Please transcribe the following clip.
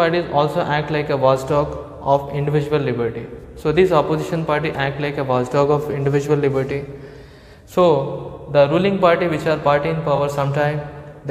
parties also act like a watchdog of individual liberty. So, these opposition party act like a watchdog of individual liberty. So, the ruling party which are party in power sometime